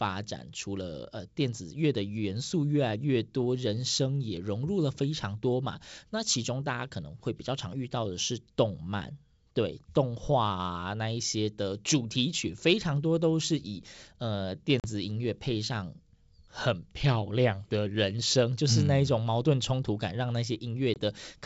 发展，除了呃电子乐的元素越来越多，人声也融入了非常多嘛。那其中大家可能会比较常遇到的是动漫，对动画啊那一些的主题曲，非常多都是以呃电子音乐配上。很漂亮的人生，就是那一种矛盾冲突感，让那些音乐的